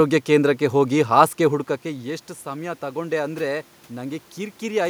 ಆರೋಗ್ಯ ಕೇಂದ್ರಕ್ಕೆ ಹೋಗಿ ಹಾಸ್ಗೆ ಹುಡ್ಕಕೆ ಎಷ್ಟ್ ಸಮ್ಯ ತಗೊಂಡೆ ಅಂದ್ರೆ ನಂಗೆ ಕಿರ್ಕಿರಿ